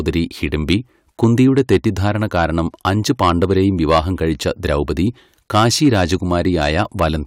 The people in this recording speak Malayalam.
സഹോദരി ഹിഡിംബി, കുന്തിയുടെ തെറ്റിദ്ധാരണ കാരണം അഞ്ച് പാണ്ഡവരേയും വിവാഹം കഴിച്ച ദ്രൗപദി, കാശി രാജകുമാരിയായ വലന്ധര.